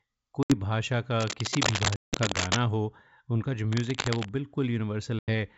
कोई भाषा का किसी भी भाषा का गाना हो उनका जो म्यूज़िक है वो बिल्कुल यूनिवर्सल है